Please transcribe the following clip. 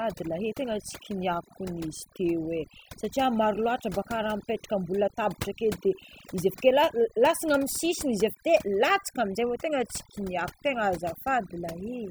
lahy tegna tsy kiniako izy teo satria maro loatra baka raha mipetraka ambony latabatra ake de izy aveke la- lasana amy sisiny izy avy te latsaka amizay tegna tsy kiniako tena azafady lah e.